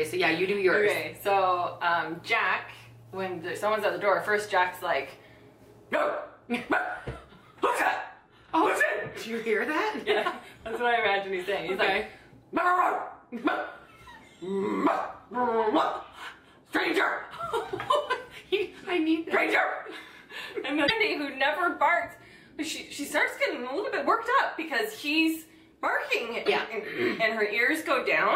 So yeah, you do yours. Okay, so um, Jack, when the, someone's at the door, first Jack's like, no, who's that? Oh, who's it? Do you hear that? yeah, that's what I imagine he's saying. He's okay. like, stranger and Sandy, who never barked, she, she starts getting a little bit worked up because he's barking yeah. and, and, her ears go down